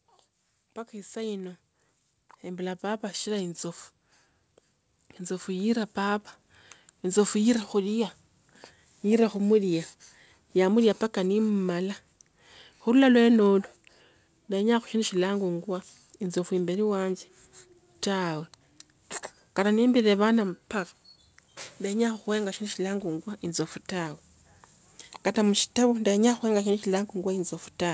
papi saina embula papa shera inzofu, inzofu yira papa, inzofu yira khulia yira khumulya, yamulya mpaka ni imumala. Khurula iwenolo ndenyaa shindu shilangwangwa inzofu imberi wanje tawe. Kata ni mbire avona mu park ndenya khuenya shindu shilangwangwa inzofu tawe. Kata mshtawe ndenya inzofu tawe.